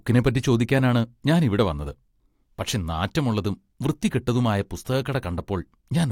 ബുക്കിനെപ്പറ്റി ചോദിക്കാനാണ് ഞാൻ ഇവിടെ വന്നത്, പക്ഷേ നാറ്റമുള്ളതും വൃത്തികെട്ടതുമായ പുസ്തകക്കട കണ്ടപ്പോൾ ഞാൻ